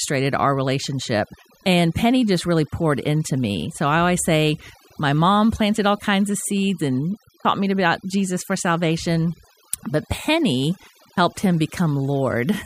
orchestrated our relationship. And Penny just really poured into me. So I always say, my mom planted all kinds of seeds and taught me about Jesus for salvation. But Penny helped him become Lord